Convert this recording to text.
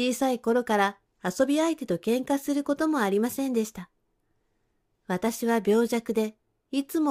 小さい頃から遊び相手と喧嘩することもありませんでした。私は病弱で、いつも